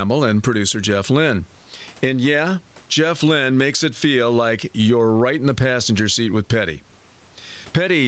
Campbell, and producer Jeff Lynne. And yeah, Jeff Lynne makes it feel like you're right in the passenger seat with Petty. Petty